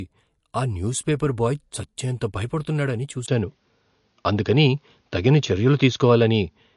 ఆ newspaper boy చచ్చేంత భయపడుతున్నాడని చూశాను. అందుకని తగిన చర్యలు తీసుకోవాలని